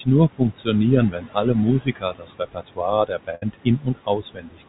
nur funktionieren, wenn alle Musiker das Repertoire der Band in und auswendig kennen.